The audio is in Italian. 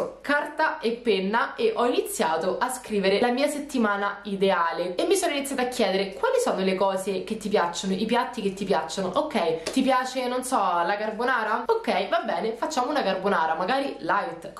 carta e penna e ho iniziato a scrivere la mia settimana ideale e mi sono iniziata a chiedere quali sono le cose che ti piacciono, i piatti che ti piacciono. Ok, ti piace, non so, la carbonara? Ok, va bene, facciamo una carbonara, magari light,